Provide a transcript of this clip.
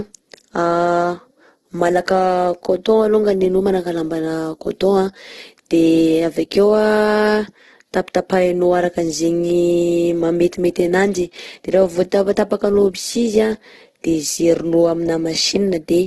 a: malaka coton alongany anao malaka lambana coton, de avekeo tapataphinao araka ny zegny mahametimety ananjy, de rehefa vaotapatapakanao aby sy izy de zerinao amina machine de